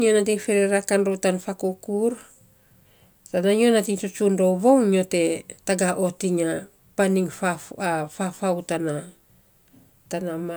nyo nating ferera kan rou tan fakukur, ana nyo nating tsutsun rou vou, nyo te tagaa ot iny a pan iny fafou tana tana